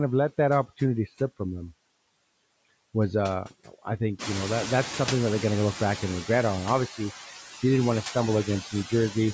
of let that opportunity slip from them was uh I think you know that that's something that they're going to look back and regret on. Obviously, you didn't want to stumble against New Jersey.